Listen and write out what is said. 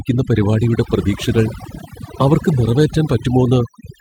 പരിപാടിയുടെ പ്രതീക്ഷകൾ അവർക്ക് നിറവേറ്റാൻ പറ്റുമോന്ന്